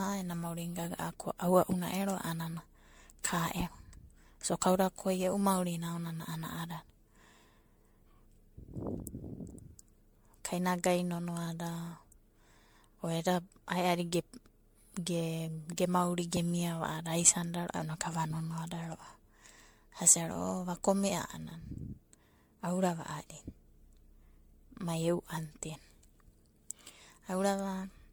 ena maorina gaga'a ko aua'una ero anana ka ero. So kauda koi, eu maurina ounana'adada. Kainagae nonoa, o aiadige maori ge miavada ai'aisanida inoku avanonoa'da. Kasia va kome'a anana, va ura, va adina. Mai e'u anti na, aurava.